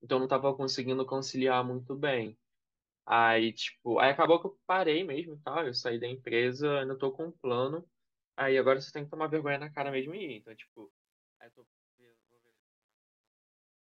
então eu não tava conseguindo conciliar muito bem. Aí, tipo, aí acabou que eu parei mesmo e tal, eu saí da empresa, ainda tô com um plano Aí agora você tem que tomar vergonha na cara mesmo e ir. Então, tipo, aí eu tô vendo, vou ver se eu começo, volto essa semana